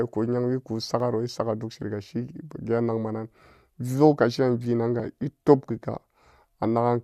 eku yeng-eku sagaro esaga dugshiriga shike-geen nagmanan zokacian vin-nanga etepkuga anagon